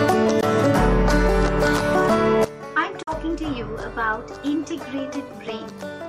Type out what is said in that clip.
I'm talking to you about integrated brain